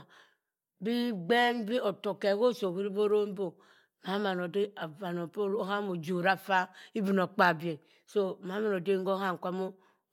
bii gbeng bii otok khe hosii ohuri bii orong bii otok khe hosii ohuei bii mamann ode vaa, anong pa'aham ojora ffo ibinokpabi e. so mamann odem kho ham kwa moh